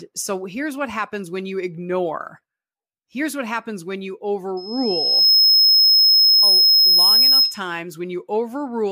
so here's what happens when you ignore. Here's what happens when you overrule a long enough times when you overrule